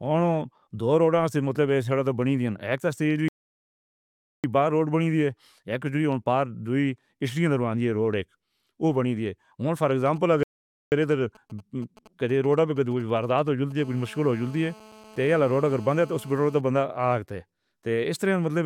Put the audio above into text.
دو روڈ توں مطلب ہے اک اک واری روڈ بنی دتی روڈ اک اوہ بنی دتی نوٹ فار ایکزامپل۔ کہ دے کوئی واردات ہو جُلدی ہے۔ مشہور ہو جُلدی ہے تو یار اگر بند ہے تو اوہ بندا آ رہے سن ایس طرح